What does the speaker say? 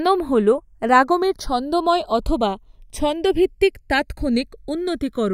তানম্ হল রাগমের ছন্দময় অথবা ছন্দভিত্তিক তাৎক্ষণিক উন্নতিকরণ।